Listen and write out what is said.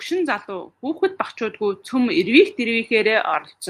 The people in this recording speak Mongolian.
хөгшин залуу, хүүхэд багачуудгүй цөм эрвийх дэрвийхээрээ оролцоно.